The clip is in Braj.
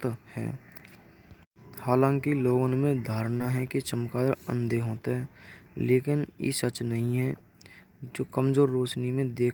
है। हालांकि लोगों में धारणा है कि चमगादड़ अंधे होते हैं। लेकिन सच नहीं है जो कमजोर रोशनी में आकर देख